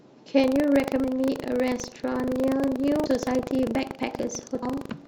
Can YOU recommend Me A Restaurant near New Society Backpackers' Hotel